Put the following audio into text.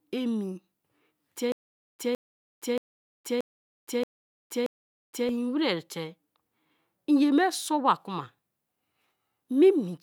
emi te dein wer te iye me so ba kma me minji